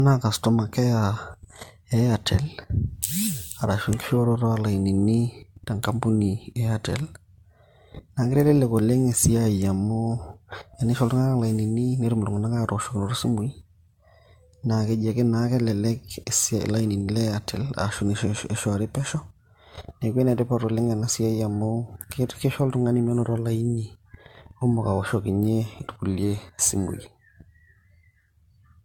naa customer care artel ,arashu enki shooroto oo lainini tengampuni e artel naa kitelelek esiai oleng' amu renaisho iltunganak ilainini netum atosh isimui naakeji ake naa kelelek ilainini le artel, neeku enetipat oleng' enasiai amu kisho oltung'ani menoto olainini awuoshenyie ikulikae isimui.